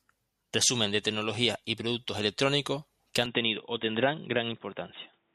Resumen de tecnologías y productos electrónicos, que han tenido o tendrán gran importancia.